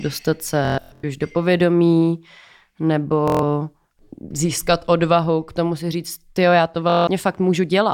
dostat se ať už do povědomí nebo získat odvahu k tomu si říct, ty já to vlastně fakt můžu dělat.